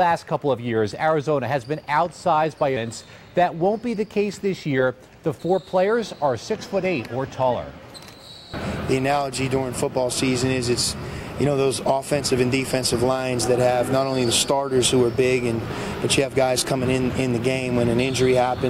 last couple of years, Arizona has been outsized by its opponents. That won't be the case this year. The four players are six foot eight or taller. The analogy during football season is it's, you know, those offensive and defensive lines that have not only the starters who are big and but you have guys coming in in the game when an injury happens